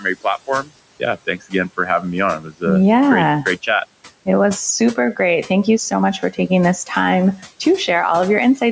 platforms. Yeah. Thanks again for having me on. It was a yeah. great, great chat. It was super great. Thank you so much for taking this time to share all of your insights